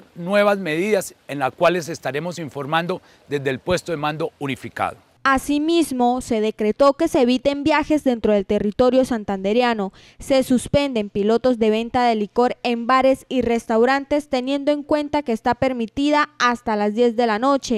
nuevas medidas en las cuales estaremos informando desde el puesto de mando unificado. Asimismo, se decretó que se eviten viajes dentro del territorio santanderiano, se suspenden pilotos de venta de licor en bares y restaurantes teniendo en cuenta que está permitida hasta las 10 de la noche,